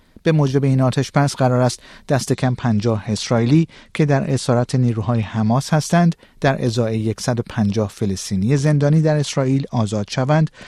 به موجب این آتش پس قرار است دست کم پنجاه اسرائیلی که در اسارت نیروهای حماس هستند در ازای 150 فلسطینی زندانی در اسرائیل آزاد شوند